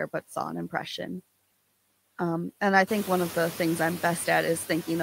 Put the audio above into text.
but saw an impression. Um, and I think one of the things I'm best at is thinking